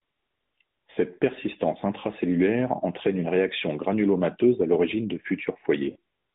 Cette persistance intracellulaire entraine une réaction granulomateuse à l'origine de futurs foyers.